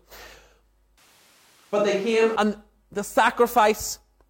But they came and the sacrifice